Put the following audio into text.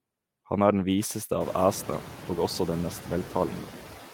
Han er den viseste av æsene og også den mest veltalende.